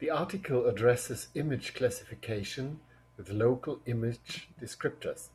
The article addresses image classification with local image descriptors.